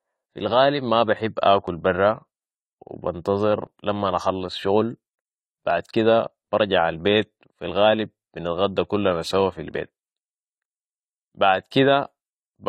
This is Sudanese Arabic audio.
في الغالب ما بحب اكل برة و بنتظر لمن اخلص شغل بعد كدة برجع البيت في الغالب بنتغدى كلنا سوى في البيت. بعد كدة،